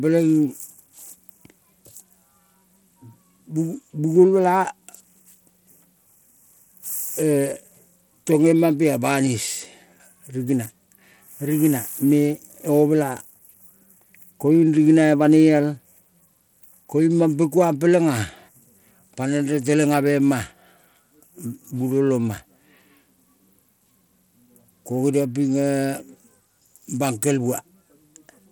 peleing bungol mela-e tang emampea banis rigina, rigina me omela. Koiung rigina banela koiung mampe kuang pelenga paneng renteleng avema bunol oma-a ko geniong ping bangkel bua.